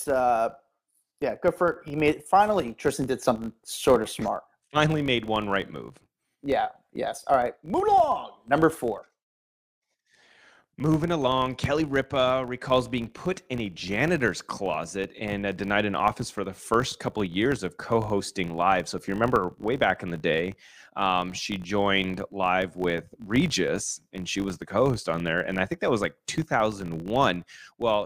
uh, yeah, good for he made finally Tristan did something sort of smart. finally made one right move. Yeah. Yes. All right. Move along. Number four. Moving along, Kelly Ripa recalls being put in a janitor's closet and uh, denied an office for the first couple years of co-hosting live. So, if you remember way back in the day, um, she joined live with Regis, and she was the co-host on there. And I think that was like 2001. Well,